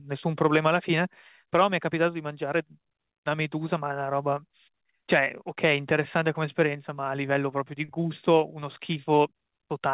nessun problema alla fine, però mi è capitato di mangiare una medusa, ma una roba, cioè, ok, interessante come esperienza, ma a livello proprio di gusto, uno schifo totale,